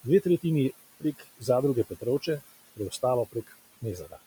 Dve tretjini prek zadruge Petrovče, preostalo prek Hmezada.